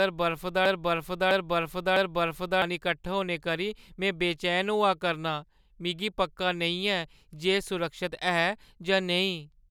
पानी कट्ठा होने करी में बेचैन होआ करनां; मिगी पक्का नेईं ऐ जे एह् सुरक्षत ऐ जां नेईं।